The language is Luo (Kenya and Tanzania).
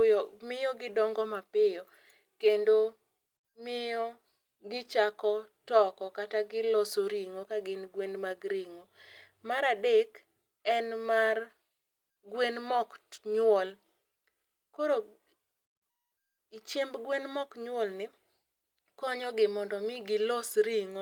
miyo gidongo mapiyo kendo miyo gichako toko kata giloso ring'o ka gin gwen mag ring'o. Mar adek en mar gwen mok nyuol . Koro e chiemb gwen mok nyuol ni konyo gi mondo mi gilos ring'o